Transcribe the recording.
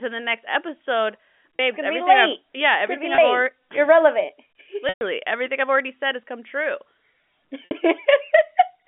to the next episode, babes, everything I've, yeah, it's everything I've already irrelevant. literally, everything I've already said has come true.